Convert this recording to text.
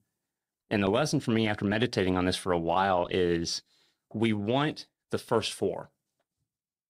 And the lesson for me after meditating on this for a while is we want the first four.